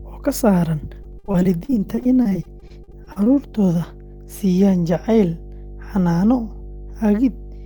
oo ka saaran waalidiinta in ay carruurtooda siiyaan jacayl, xannaano, hagid,